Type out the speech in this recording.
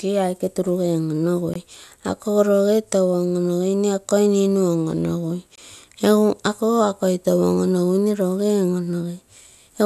ee aikee ruruge, akogo roge tou onogeine akoi ninu on, onogui. Ako goi aiko tou onogeine akoi touno on onogai.